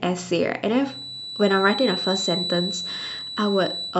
essay right and then f~ when I'm writing the first sentence I would